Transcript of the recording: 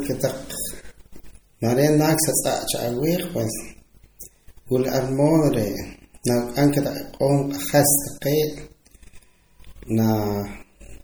kotaq ma reen naak sa tz'aa' chi awiij pues wula ar mood re' na uk'am kotaq aq'oom q'ajas taqee' na